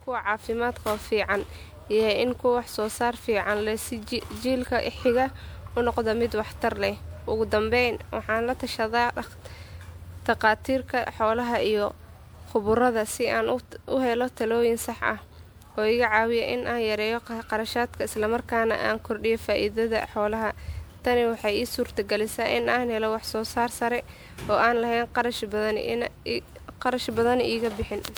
iga cawiya in an yareyo qarashaadka isla markasna an yareyo faidada xolaha tani waxee isurta galisa qarash badan in iga bixin.